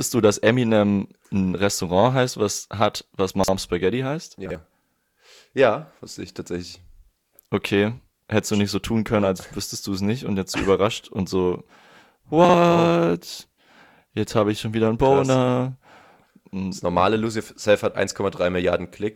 du, dass Eminem ein Restaurant heißt, was hat, was Mom Spaghetti heißt? Ja. Ja, wusste ich tatsächlich. Okay, hättest du nicht so tun können, als wüsstest du es nicht und jetzt überrascht und so, what? Jetzt habe ich schon wieder einen Boner. Das normale Lucy Self hat 1,3 Milliarden Klicks